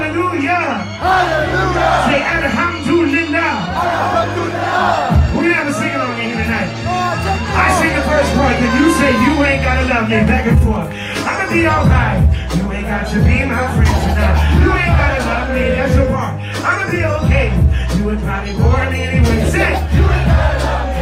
say you ain't gotta love me back and forth. I'ma be alright. You ain't got to be my friend tonight. You ain't gotta love me, that's your part. I'ma be okay. You would probably bore me anyway. Say, you ain't gotta love